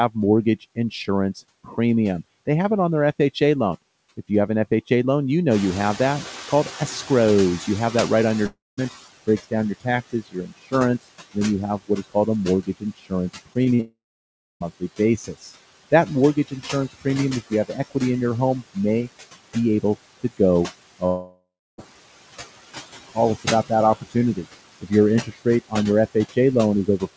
have mortgage insurance premium. They have it on their FHA loan. If you have an FHA loan, you know you have that. It's called escrows. You have that right on your statement, breaks down your taxes, your insurance, then you have what is called a mortgage insurance premium monthly basis. That mortgage insurance premium, if you have equity in your home, may be able to go Call us about that opportunity. If your interest rate on your FHA loan is over 4%,